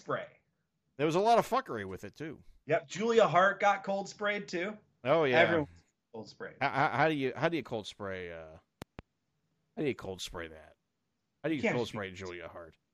spray. There was a lot of fuckery with it too. Yep, Julia Hart got cold sprayed too. Oh yeah, everyone cold sprayed. How, how, do you how do you cold spray? Uh, how do you cold spray that? How do you, you cold spray Julia Hart?